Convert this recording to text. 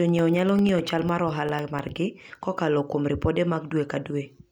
Jonyiewo nyalo ng'iyo chal mar ohala margi kokalo kuom ripode mag dwe ka dwe.